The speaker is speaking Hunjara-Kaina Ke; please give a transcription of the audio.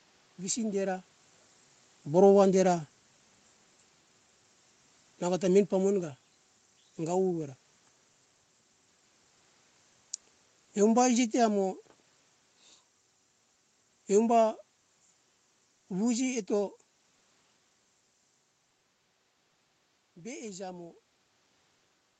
visi indera borova hinde ra nango ta meni pamone ga, anga ue vuvera eumba iji te amo eumba vuji eto be eija mo